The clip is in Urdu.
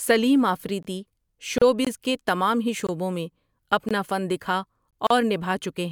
سلیم آفریدی شوبز کے تمام ہی شعبوں میں اپنا فن دکھا اور نبھا چکے